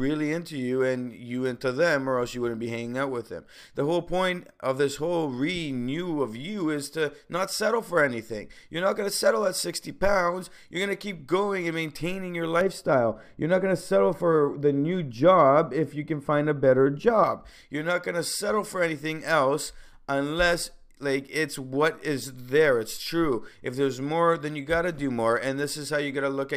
really into you and you into them, or else you wouldn't be hanging out with them. The whole point of this whole renew of you is to not settle for anything. You're not going to settle at 60 pounds. You're going to keep going and maintaining your lifestyle. You're not going to settle for the new job if you can find a better job. You're not going to settle for anything else unless like it's what is there it's true if there's more then you got to do more and this is how you got to look at